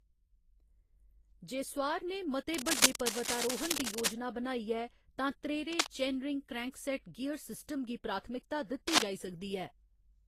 जे सुआर ने मते बड्डे पर्वतारोहण दी योजना बनाई ऐ, तां त्रह्‌रेरे चेनरिंग क्रैंकसेट गियर सिस्टम गी प्राथमिकता दित्ती जाई सकदी ऐ।